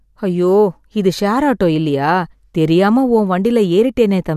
ஐயோ, இது share auto இல்லயா? தெரியாம உன் வண்டில ஏறிட்டேனே